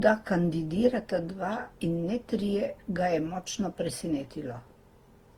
Da kandidirata dva in ne trije, ga je močno presenetilo.